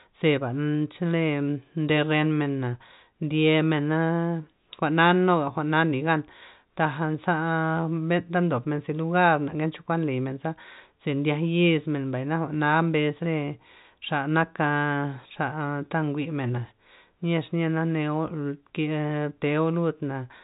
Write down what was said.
zeba chole nde ren mena ndye mena jwa'na nuga jwa'na nly gan taga nzaa mbenta ndobmen zi lugar na ngencho kuan limen za ze ndyak yis men mbay na jwa'na mbes re xa naka xa nta jwi' mena, nyexa nyena neo blo teo lud na